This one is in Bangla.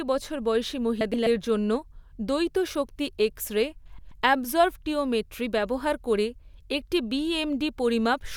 বছর বয়সী মহিলাদের জন্য, দ্বৈত শক্তি এক্সরে অ্যাবসর্পটিওমেট্রি ডিএক্সএ ব্যবহার করে, একটি বিএমডি পরিমাপ